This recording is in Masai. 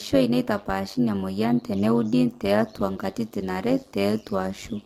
eishoi neitapaashe ina mweyian teneudi entuaa katitin are tetuashu